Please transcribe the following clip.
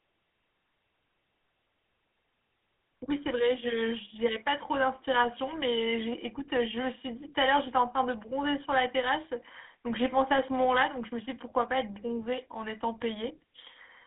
Oui, c'est vrai, je j'avais pas trop d'inspiration, mais j'ai- écoute, je me suis dit tout à l'heure, j'étais en train de bronzer sur la terrasse, donc j'ai pensé à ce moment-là, donc je me suis dit pourquoi pas être bronzé en étant payé.